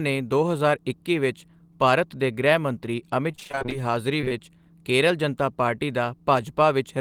ਨੇ ਦੋ ਹਜ਼ਾਰ ਇੱਕੀ ਵਿੱਚ ਭਾਰਤ ਦੇ ਗ੍ਰਹਿ ਮੰਤਰੀ ਅਮਿਤ ਸ਼ਾਹ ਦੀ ਹਾਜ਼ਰੀ ਵਿੱਚ ਕੇਰਲ ਜਨਤਾ ਪਾਰਟੀ ਦਾ ਭਾਜਪਾ ਵਿੱਚ